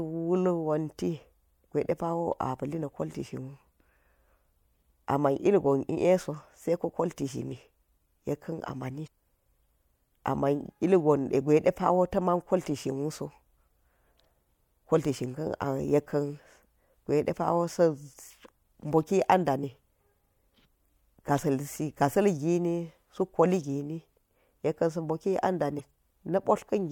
wulwonti gwai ɗepa̱wo ba̱ pa̱li na̱ kolti shinwu, ama̱n ilgon i, a so salko kolti shinmi, yekka̱n a ma̱ni, ama̱n ilgon gwain depa̱ tama̱n kolti shinwuso, koltishin kan yekka̱n gwa̱i ɗepa̱wo sa̱ boki an ɗani, gasala ga̱sa̱lgini suk koli gini yekkan sa̱ boki an dani, na̱ blor kan